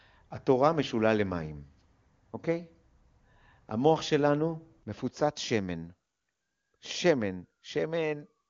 התורה משולה למים, אוקיי? המוח שלנו מפוצץ שמן. שמן, שמן